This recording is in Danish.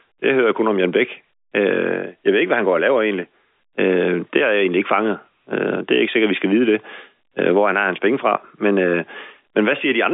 Jeg hører kun om Jan Bæk. Øh, jeg ved ikke, hvad han går og laver egentlig. Øh, det er jeg egentlig ikke fanget. Øh, det er ikke sikkert, at vi skal vide det, øh, hvor han har hans penge fra. Men, øh, men hvad siger de andre